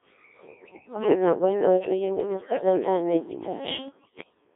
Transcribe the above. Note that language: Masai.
ore nabo ina oitoi enkinosata endaa neji dash